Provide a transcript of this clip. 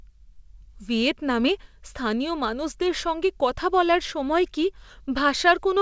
ভিয়েতনামে স্থানীয় মানুষদের সঙ্গে কথা বলার সময় কি ভাষার কোনও